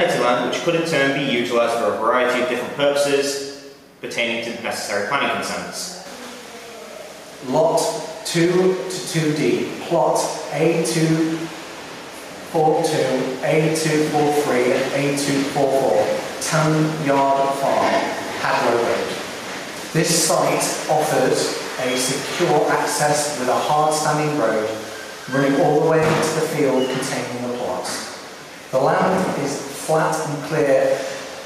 amenity land which could in turn be utilised for a variety of different purposes pertaining to the necessary planning consents. Lot 2 to 2D, plot A242, A243 and A244, Tan Yard Farm, Hadlow Road. This site offers a secure access with a hard standing road running all the way into the field containing the plots. The land is flat and clear